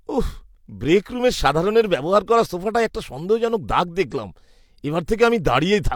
উঃ, ব্রেক রুমের সাধারণের ব্যবহার করা সোফাটায় একটা সন্দেহজনক দাগ দেখলাম। এবার থেকে আমি দাঁড়িয়ে